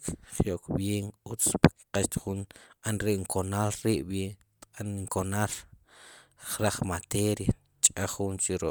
vien utz qa jun tb'an inkonar rib' vien tb'an inkonar tjlaj materi tcha'j jun chi